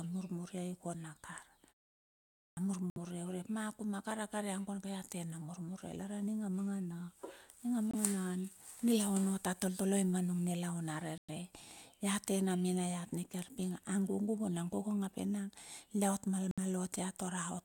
murmure kon a kar amurmure, urep na kum ma kar a kar ia ambar ka ia tena murmure lar a ninga manga na ninga manga na nilaun ot a toltoloi manung nilaun are rei. Ia atena minaiat nikiar, ping angugu vunang kokong ap enang, dia ot malmal ot ia tar a ot